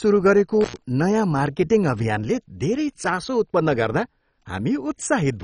सुरु गरेको नयाँ मार्केटिङ अभियानले धेरै चासो उत्पन्न गर्दा हामी उत्साहित